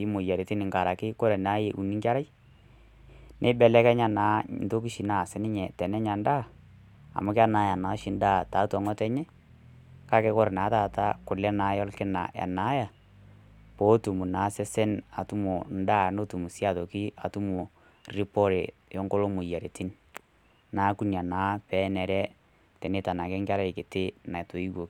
imoyiaritin enkaraki kore naa euni enkerai, neibelekenya naa ntoki oshi ninye nanya ana endaa, amu kenaaya nooshi endaa tiatua ng'otonye, kake kore naa oshi taata kule olkina enaaya, peetum naa endaa osesen atutumo endaa neitoki atutumo ripore o nkulie moyiaritin, neaku ina naa penare peitanaki enkerai kiti natoiwoki.